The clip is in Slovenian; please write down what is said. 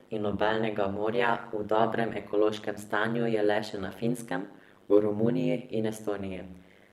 in obalnega morja v dobrem ekološkem stanju je le še na Finskem, v Romuniji in Estoniji.